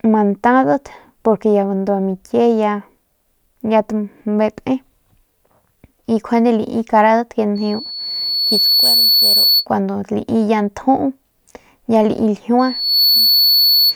ma ntaudat porque ya bandua mikie ya bijiy te y njuande lai karadat ke njeu kit cuervos de ru cuando lai ya ljiua